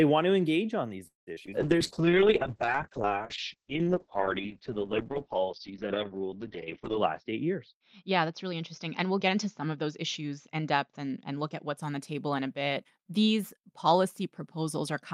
want to engage on these issues. Uh, there's clearly a backlash in the party to the liberal policies that have ruled the day for the last eight years. Yeah, that's really interesting. And we'll get into some of those issues in depth and, and look at what's on the table in a bit. These policy proposals are